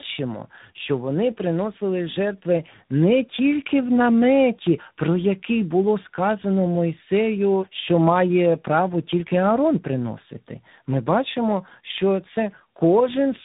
бачимо, що вони приносили жертви не тільки в наметі, про який було сказано Мойсею, що має право тільки Аарон приносити. Ми бачимо, що це кожен